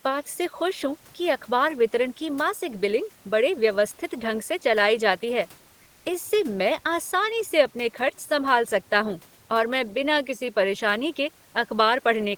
बात से खुश हूँ कि अखबार वितरण की मासिक बिलिंग बड़ी व्यवस्थित ढंग से चलाई जाती है। इससे मैं आसानी से अपने खर्च संभाल सकता हूँ और मैं बिना किसी परेशानी के अखबार पढ़ने